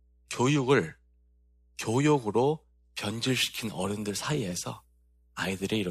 교육을 교육으로 변질시킨 어른들 사이에서 아이들이